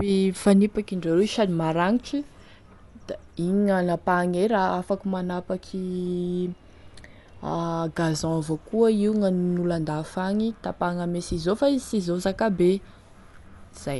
mifanipaky indreo roy sady maragnitry, da igny gn'agnapahagny e raha afaky magnapaky gazon avao koa io gn'anin'olo andafy agny tapahy ame ciseau fa izy ciseau zakabe, zay.